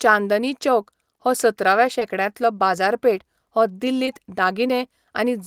चांदनी चौक हो सतराव्या शेंकड्यांतलो बाजारपेठ हो दिल्लींत दागिने आनी जारी